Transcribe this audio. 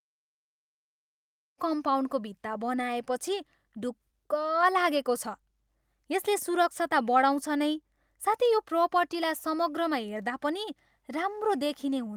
अन्ततः बलियो कम्पाउन्डको भित्ता बनाएपछि ढुक्क लागेको छ, यसले सुरक्षा त बढाउँछ नै साथै यो प्रोपर्टीला समग्रमा हेर्दा पनि राम्रो देखिने